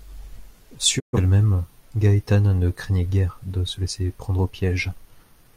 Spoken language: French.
Sûre d’elle-même, Gaétane ne craignait guère de se laisser prendre au piège.